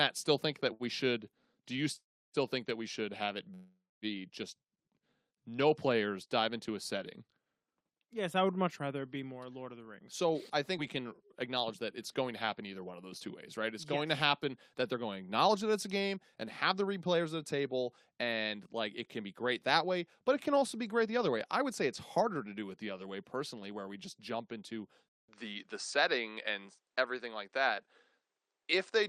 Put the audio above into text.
Matt, still think that we should? Do you still think that we should have it be just no players dive into a setting? Yes, I would much rather be more Lord of the Rings. So I think we can acknowledge that it's going to happen either one of those two ways, right? It's going yes. to happen that they're going to acknowledge that it's a game and have the replayers at a table, and like it can be great that way, but it can also be great the other way. I would say it's harder to do it the other way personally, where we just jump into the the setting and everything like that. If they do it